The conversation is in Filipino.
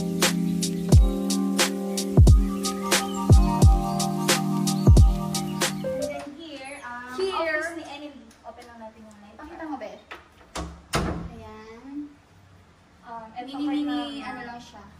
natin yung light. Pakita mo, Beth. Ayan. Um, ito mini, mini, ano lang siya.